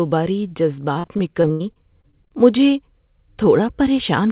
کاروباری جذبات میں کمی مجھے تھوڑا پریشان